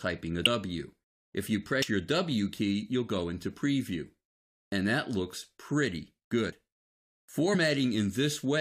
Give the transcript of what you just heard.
typing a W. If you press your W key, you'll go into preview. And that looks pretty good. Formatting in this